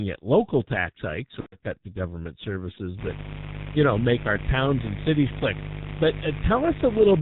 at local tax hikes cut to government services that, you know, make our towns and cities click. But uh, tell us a little